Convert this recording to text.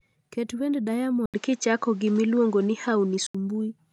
Ket wend diamond kichako gi miluongo ni haunisumbui